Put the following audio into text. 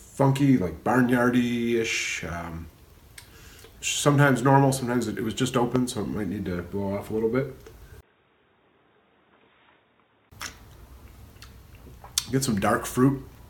funky, like barnyardy ish. Um, sometimes normal, sometimes it, was just open, so it might need to blow off a little bit. Get some dark fruit